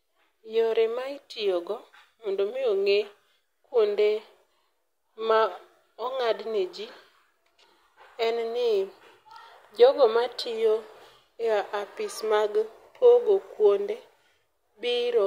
Yore ma itiyogo mondo omi ong'e kuonde ma ong'adne ji en ni, jogo ma tiyo e apis mag pogo kuonde biro